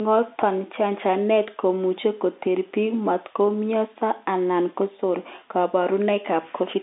inkotko chanjanet komuche koter bik motkomioso anan kosto koborunoik kap Covid